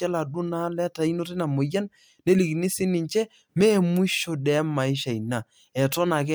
duo letaa einoto ina moyian, nelikini sii ninche , mee mwisho ee maisha ina. eton ake